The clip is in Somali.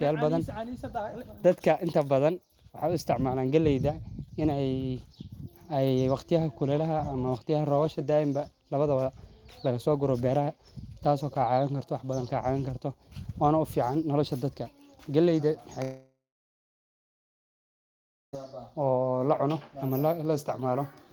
dadka badan maxee u isticmalan in ee geedaha laga so guro sheysasha badan oo la isticmalo oo dadka bilaadanka ufican sas